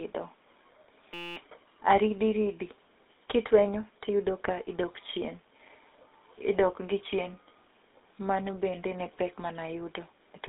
Aridiridi kitwenyo tiyudo kidok chien idok gi chien mano bende e pek mana yudo e